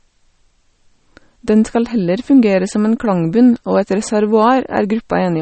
Den skal heller fungere som en klangbunn, og et reservoar, er gruppa enig